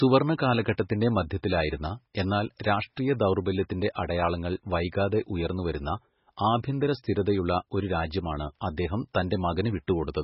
സുവർണ്ണ കാലഘട്ടത്തിന്റെ മധ്യത്തിലായിരുന്ന, എന്നാൽ രാഷ്ട്രീയ ദൗർബല്യത്തിന്റെ അടയാളങ്ങൾ വൈകാതെ ഉയർന്നുവരുന്ന, ആഭ്യന്തരസ്ഥിരതയുള്ള ഒരു രാജ്യമാണ് അദ്ദേഹം തന്റെ മകന് വിട്ടുകൊടുത്തത്.